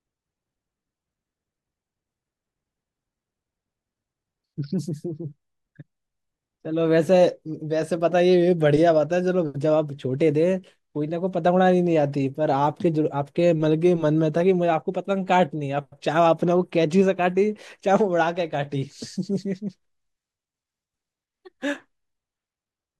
बताइए चलो वैसे वैसे पता है, ये बढ़िया बात है चलो जब आप छोटे थे कोई ना कोई पतंग उड़ानी नहीं आती पर आपके जो आपके मतलब कि मन में था कि मुझे आपको पतंग काटनी है। आप चाहे आपने वो कैंची से काटी चाहे वो उड़ा के काटी